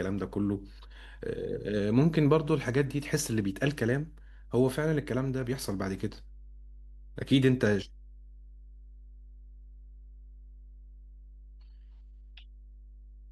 الكلام ده كله آه، ممكن برضو الحاجات دي تحس اللي بيتقال كلام هو فعلا الكلام ده بيحصل بعد كده اكيد انت